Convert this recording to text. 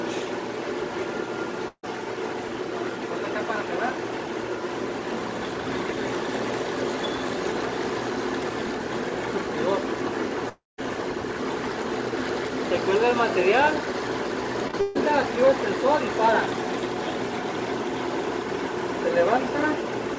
Recuerda el material. Recuerda, activa el sensor y para. Se levanta.